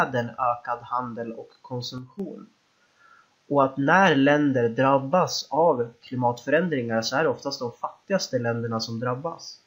en ökad handel och konsumtion. Och att när länder drabbas av klimatförändringar så är det oftast de fattigaste länderna som drabbas.